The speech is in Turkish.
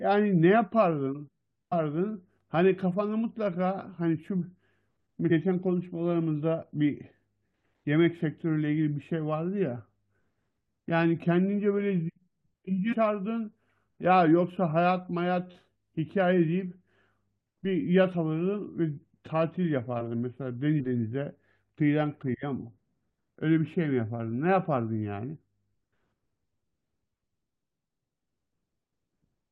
Yani ne yapardın? yapardın? Hani kafanda mutlaka hani şu geçen konuşmalarımızda bir yemek sektörüyle ilgili bir şey vardı ya. Yani kendince böyle zincir açardın ya yoksa hayat mayat hikaye deyip bir yat alırdın ve tatil yapardın. Mesela denizden denize, kıyıdan kıyıya mı? Öyle bir şey mi yapardın? Ne yapardın yani?